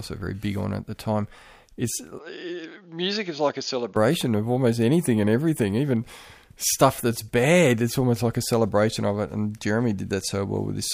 also very big on at the time. It's eh, music is like a celebration of almost anything and everything, even stuff that's bad. It's almost like a celebration of it. And Jeremy did that so well with his